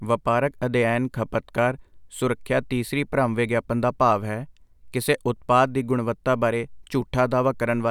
ਵਪਾਰਕ ਅਧਿਐਨ ਖਪਤਕਾਰ ਸੁਰੱਖਿਆ ਤੀਸਰੀ ਭਰਮ ਵਿਗਿਆਪਨ ਦਾ ਭਾਵ ਹੈ, ਕਿਸੇ ਉਤਪਾਦ ਦੀ ਗੁਣਵੱਤਾ ਬਾਰੇ ਝੂਠਾ ਦਾਅਵਾ ਕਰਨ